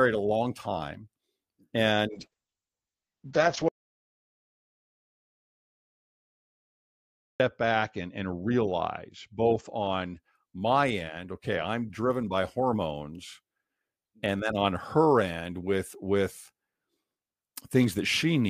married a long time, and that's one step back and, and realize both on my end, okay, I'm driven by hormones, and then on her end with with things that she